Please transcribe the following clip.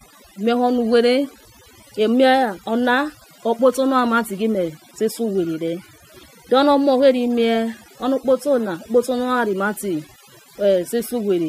emie onuwere emie ona okpotso na raratigime resi uwerere then onomore okherimie okokpotso na okpotso nana gime seso were